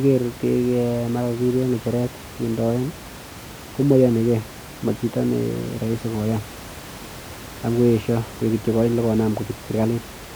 mara kokakiiben ngecheret kindoen komaiyoni ke. Machito ne raisi koyan tam koesio koik kityo ain olekoinam kuchut sergalit.